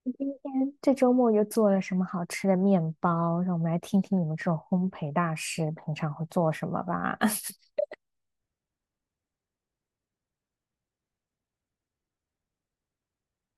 天这周末又做了什么好吃的面包？让我们来听听你们这种烘焙大师平常会做什么吧。